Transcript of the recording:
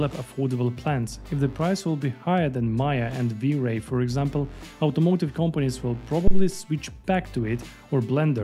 affordable plans. If the price will be higher than Maya and V-Ray, for example, automotive companies will probably switch back to it or Blender